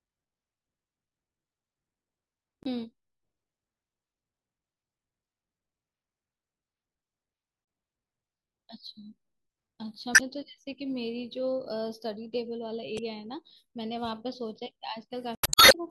हम्म अच्छा अच्छा तो जैसे कि मेरी जो स्टडी टेबल वाला एरिया है ना मैंने वहां पर सोचा है कि आजकल काफी है वो